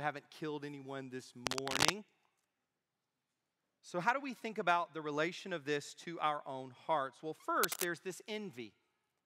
haven't killed anyone this morning. So, how do we think about the relation of this to our own hearts? Well, first, there's this envy.